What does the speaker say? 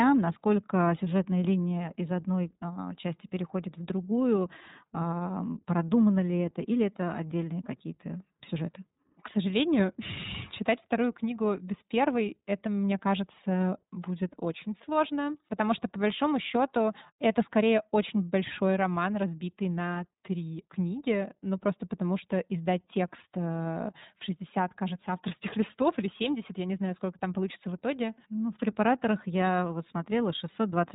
насколько сюжетная линия из одной а, части переходит в другую, а, продумано ли это, или это отдельные какие-то сюжеты? К сожалению, Читать вторую книгу без первой, это, мне кажется, будет очень сложно, потому что, по большому счету, это скорее очень большой роман, разбитый на три книги, но просто потому что издать текст э, в 60, кажется, авторских листов или 70, я не знаю, сколько там получится в итоге. Ну, в препараторах я вот смотрела 622